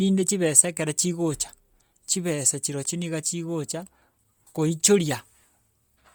erinde chibesa ekere chigocha chibesa chirochio niga chigocha koichoria